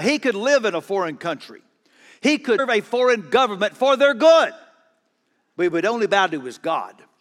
he could live in a foreign country, he could a foreign government for their good, but he would only bow to his God.